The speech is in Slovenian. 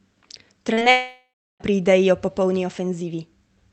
Trenerja pri ideji o popolni ofenzivi.